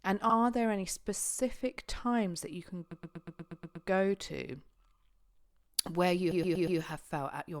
And are there any specific times that you can go to where you have felt at your